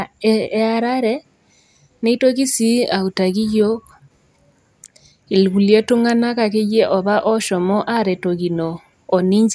earare neitoki sii autaki iyiok ilkulie tung'anak akeyie opa oshomo aretokino oninche